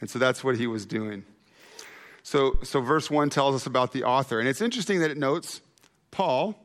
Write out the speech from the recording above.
And so that's what he was doing. So, so verse 1 tells us about the author. And it's interesting that it notes Paul,